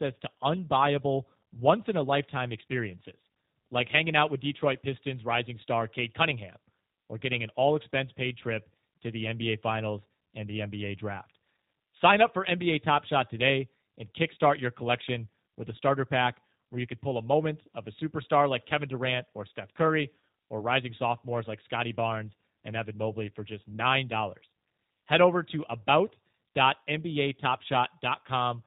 to unbuyable, once in a lifetime experiences, like hanging out with Detroit Pistons rising star Cade Cunningham or getting an all expense paid trip to the NBA Finals and the NBA Draft. Sign up for NBA Top Shot today and kickstart your collection with a starter pack where you could pull a moment of a superstar like Kevin Durant or Steph Curry or rising sophomores like Scottie Barnes and Evan Mobley for just $9. Head over to about.nbatopshot.com